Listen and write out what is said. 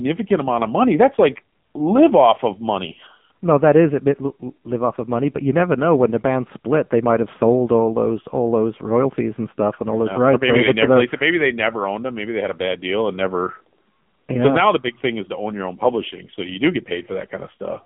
significant amount of money. That's like live off of money. No, that is it. Live off of money, but you never know. When the band split, they might have sold all those all those royalties and stuff and all those rights. Or maybe over they never. The... maybe they never owned them. Maybe they had a bad deal and never. Because yeah. now the big thing is to own your own publishing, so you do get paid for that kind of stuff.